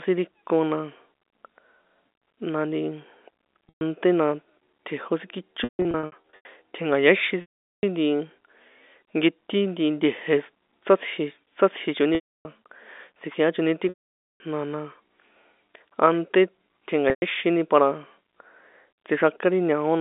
sin ri ko na, n anti anté na tjejo sin kícho sin na, tjenka̱yáxin nti, nketi nti nte̱je̱ sátji sátji̱ choni tsi̱kjea choni ti koxijna̱ na ante tjenka̱yáxini para tsjixraka ri ña̱o